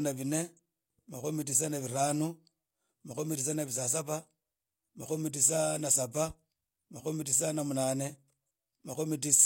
bine mamkhomi tisana brhano makhomi tisana bisasaba makhomi tisa na saba makhomi tisa na munane makhomi tisa